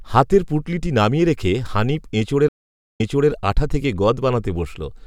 হাতের পুঁটুলিটি নামিয়ে রেখে, হানিফ, এঁচোড়ের আঁঠা থেকে গঁদ বানাতে বসল